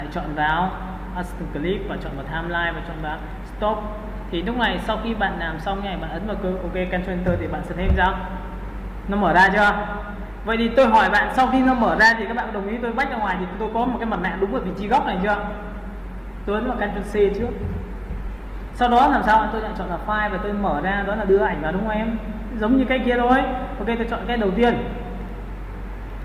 chọn vào action clip và chọn vào timeline và chọn vào stop thì lúc này sau khi bạn làm xong này bạn ấn vào cơ ok control enter thì bạn sẽ thêm ra nó mở ra chưa Vậy thì tôi hỏi bạn sau khi nó mở ra thì các bạn đồng ý tôi bách ra ngoài thì tôi có một cái mặt nạ đúng ở vị trí góc này chưa? Tôi ấn vào Ctrl C trước. Sau đó làm sao? Tôi lại chọn là file và tôi mở ra đó là đưa ảnh vào đúng không em? Giống như cái kia thôi. Ok tôi chọn cái đầu tiên.